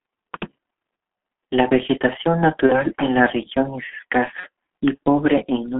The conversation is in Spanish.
La vegetación natural en la región es escasa y pobre en